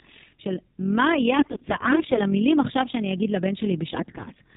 של מה יהיה התוצאה של המילים עכשיו שאני אגיד לבן שלי בשעת כעס.